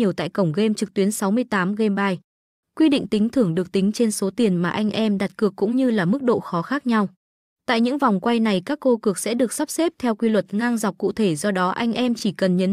nhiều tại cổng game trực tuyến 68 Game Buy. Quy định tính thưởng được tính trên số tiền mà anh em đặt cược cũng như là mức độ khó khác nhau. Tại những vòng quay này các cô cược sẽ được sắp xếp theo quy luật ngang dọc cụ thể do đó anh em chỉ cần nhấn